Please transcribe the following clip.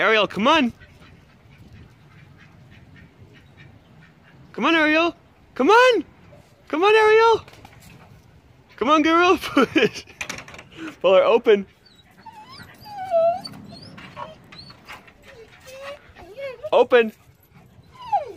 Ariel, come on. Come on, Ariel. Come on. Come on, Ariel. Come on, girl. Polar, open. Open.